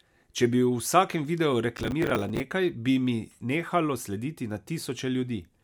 Če bi v vsakem videu reklamirala nekaj, bi mi nehalo slediti na tisoče ljudi.